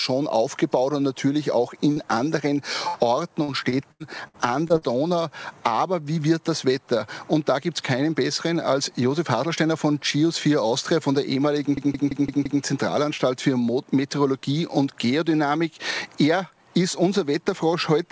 schon aufgebaut und natürlich auch in anderen Orten und Städten an der Donau. Aber wie wird das Wetter? Und da gibt's keinen besseren als Josef Hadelsteiner von GIOS 4 Austria, von der ehemaligen Zentralanstalt für Meteorologie und Geodynamik. Er ist unser Wetterfrosch heute.